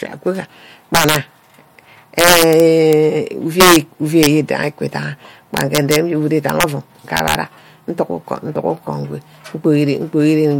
affia ku gam gba nne enh uvia uvia ídangha uku dagaha bangge ndeme enh. îgu dangha nduck ukoh. nduck ukoh go. mbío ren. mbío ren